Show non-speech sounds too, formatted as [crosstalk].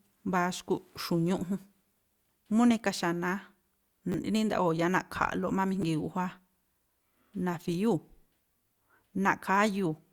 mbáá xkúꞌ, xu̱ñúꞌ jún, mú neka xanáá [unintelligible] rí ndaꞌyoo̱ yáá na̱ꞌkha̱a̱ꞌlo má mijŋgii guꞌjuáá, na̱fi̱yúu̱, naꞌkháyuu̱,